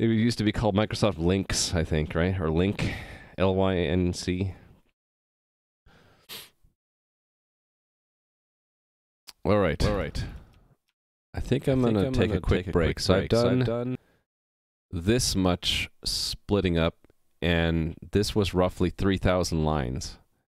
It used to be called Microsoft Links, I think, right? Or Lync, L Y N C. All right. I think I'm going to take a quick break. So I've done this much splitting up, and this was roughly 3,000 lines.